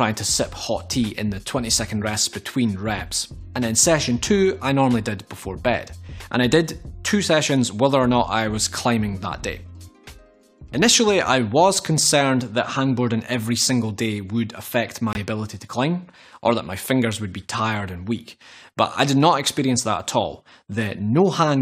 trying to sip hot tea in the 20 second rests between reps. And then session two, I normally did before bed. And I did two sessions whether or not I was climbing that day. Initially, I was concerned that hangboarding every single day would affect my ability to climb, or that my fingers would be tired and weak, but I did not experience that at all. The no hang